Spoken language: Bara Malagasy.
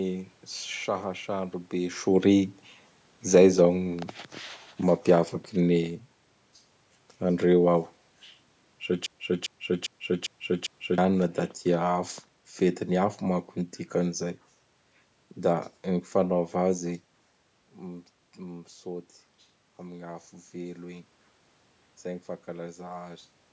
Ny "Sahasandrobesory" zay zao gn mapiavaky ny andreo ao satria Iranianina da tia afo. Fetin'ny afo manko ny dikan zay. Da gn fanaova azy i; da m-m- mitsôty am gn'afo velo igny. Zay gn fankalaza azy.